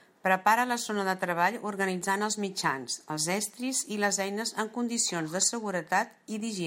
Prepara la zona de treball organitzant els mitjans, els estris i les eines en condicions de seguretat i